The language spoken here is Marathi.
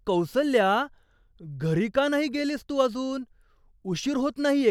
कौसल्या, घरी का नाही गेलीस तू अजून? उशीर होत नाहीये